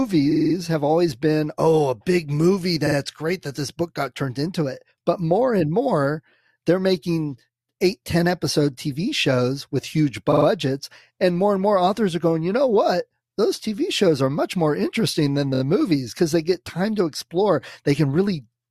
movies have always been, oh, a big movie. That's great that this book got turned into it. But more and more, they're making eight, 10 episode TV shows with huge budgets. And more and more authors are going, you know what? Those TV shows are much more interesting than the movies because they get time to explore. They can really